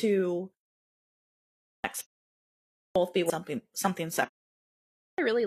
to next both be something something separate. really